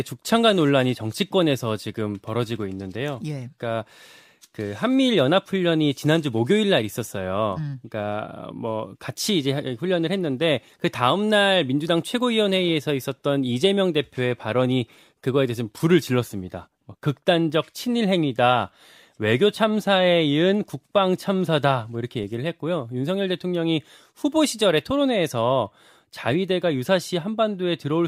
죽창가 논란이 정치권에서 지금 벌어지고 있는데요. 예. 그러니까 그 한미일 연합 훈련이 지난주 목요일 날 있었어요. 음. 그러니까 뭐 같이 이제 훈련을 했는데 그 다음 날 민주당 최고위원회의에서 있었던 이재명 대표의 발언이 그거에 대해서 불을 질렀습니다. 뭐 극단적 친일 행위다. 외교 참사에 이은 국방 참사다 뭐 이렇게 얘기를 했고요. 윤석열 대통령이 후보 시절에 토론회에서 자위대가 유사시 한반도에 들어올